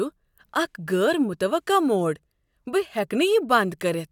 اکھ غٲر متوقع موڑ۔ بہٕ ہٮ۪کہٕ نہٕ یہ بنٛد کٔرتھ۔